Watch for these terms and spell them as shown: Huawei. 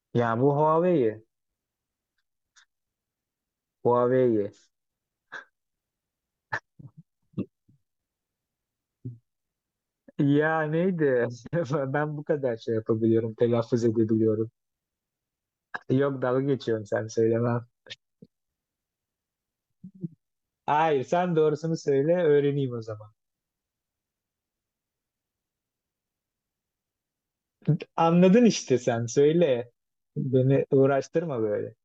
Ya bu Huawei. Huawei. Ya neydi? Ben bu kadar şey yapabiliyorum, telaffuz edebiliyorum. Yok dalga geçiyorum sen söyleme. Hayır, sen doğrusunu söyle, öğreneyim o zaman. Anladın işte sen söyle. Beni uğraştırma böyle.